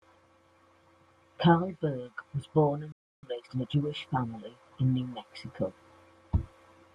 Carl Berg was born and raised in a Jewish family in New Mexico.